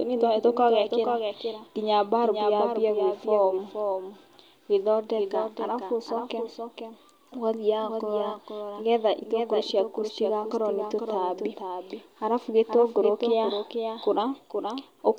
tũwiki tũnini twa hetũka ũgekĩra nginya bulb yanjie gwĩ form gwĩthondeka, alafu ũcoke ũgathiaga kũrora nĩguo itũngũrũ ciaku itigakorwo nĩ tũtambi, alafu gĩtũngũrũ gĩa kũra